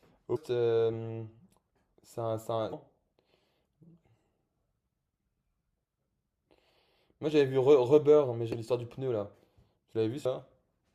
Au poste, euh, c'est un, c'est un, non? Moi j'avais vu Re- Rubber, mais j'avais sur l'histoire du pneu là. Tu l'avais vu celui-là?